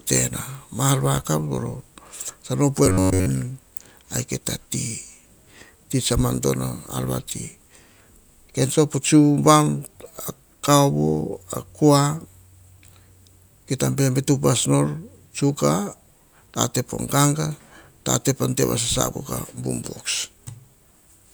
tena. Ma ar vakav, tson op voai nom veni. A kita ti, ti tsa ma dono ar vati. Kean tsa op otsi ubam, kaovo, o kua, kita bebete upas nor. Tsuk kua! Tate po gagga, tate pa de vasasa akuk a boom box.